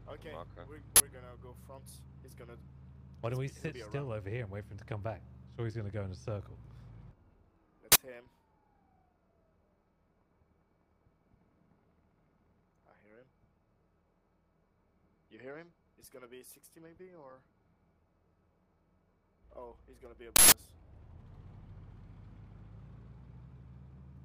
okay, we're, we're gonna go front. He's gonna. Why don't we sit still over here and wait for him to come back? Sure, he's gonna go in a circle. That's him. I hear him. You hear him? He's gonna be 60 maybe, or? Oh, he's gonna be above us.